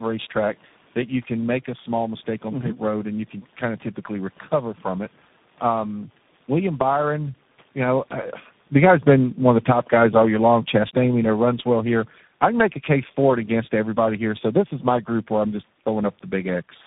racetrack that you can make a small mistake on mm-hmm. pit road and you can kind of typically recover from it. Um, William Byron, you know, uh, the guy's been one of the top guys all year long. Chastain, we know, runs well here. I can make a case for and against everybody here. So this is my group where I'm just throwing up the big X.